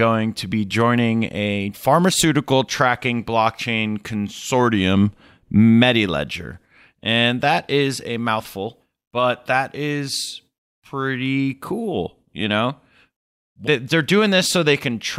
going to be joining a pharmaceutical tracking blockchain consortium, MediLedger. And that is a mouthful, but that is pretty cool, you know? They're doing this so they can